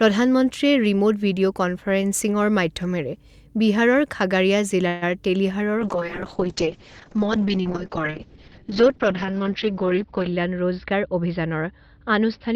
প্ৰধানমন্ত্ৰীয়ে remote video কনফাৰেন্সিৰ মাধ্যমেৰে বিহাৰৰ খাগাৰিয়া জিলাৰ তেলিহাৰৰ গঁঞাৰ সৈতে মত বিনিময় কৰে, য'ত প্ৰধানমন্ত্ৰী গৰীৱ কল্যান ৰোজগাৰ অভিযানৰ আনুষ্ঠানিক